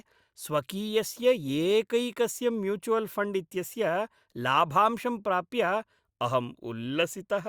स्वकीयस्य एकैकस्य mutual fund इत्यस्य लाभांशं प्राप्य अहम् उल्लसितः।